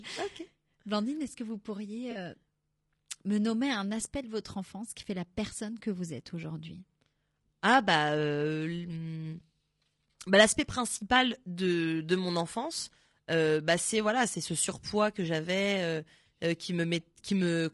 Ah, ok. Blandine, est-ce que vous pourriez euh, me nommer un aspect de votre enfance qui fait la personne que vous êtes aujourd'hui Ah, bah, euh, hmm, bah. L'aspect principal de, de, mon enfance, euh, bah, c'est voilà, c'est ce surpoids que j'avais qui, me qui me